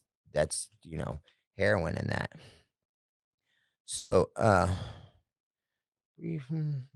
that's you know heroin and that. So, uh, hmm,